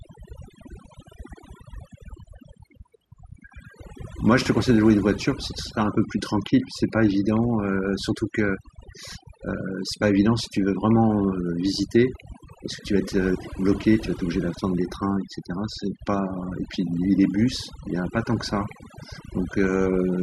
moi, je te conseille de louer une voiture parce que ce sera un peu plus tranquille, puis c'est pas évident, euh, surtout que Euh, c'est pas évident si tu veux vraiment euh, visiter, parce que tu vas être euh, vite bloqué, tu vas être obligé d'attendre les trains, etc. C'est pas... Et puis et les bus, il n'y a pas tant que ça. Donc euh,